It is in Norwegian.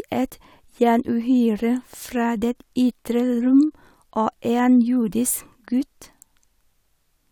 et jernuhyre fra det ytre rom og en jordisk gutt.